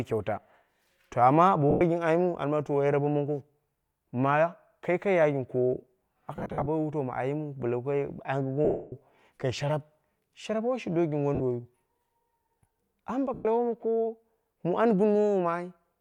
kyeuta to amma bo woi gɨm ayimu an ɓalmai woi rabo mongou, ma, kai kai ya gɨn koowo aka ta bo wutau ma ayima bɨla kaye angimowou kai sharap woi shdo gɨn wonduwoiyu. Amma boko lau woma koowo mu bunmowou ma ai,